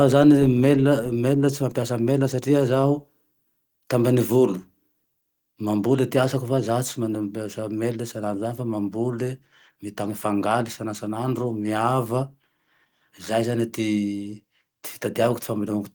zane mail, tsy mampiasa mail satria zaho tambanivolo, mamboly ty asako fa za tsy manao ampiasa mail salan'izany fa mambole mitany fangaly isan'andro isan'andro, miava, izay zane ty fitadiavako, ty famelomako